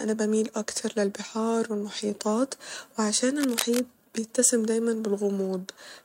انا بميل اكتر للبحار والمحيطات وعشان المحيط بيتسم دايما بالغموض